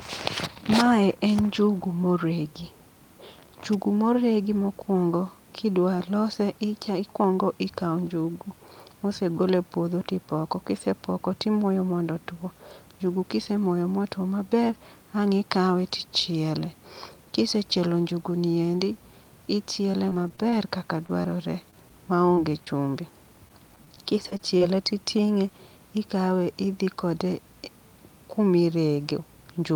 Mae en njugu moregi, njugu moregi mokwongo kidwa lose icha ikwongo ikawo njugu mosegol e puodho tipoko. Kisepoko timoyo mondo otwo, njugu kisemoyo motwo maber, ang' ikawe tichiele. Kisechielo njugu niendi, ichiele maber kaka dwarore maonge chumbi. Kisechiele titing'e, ikawe idhi kode e kumi rege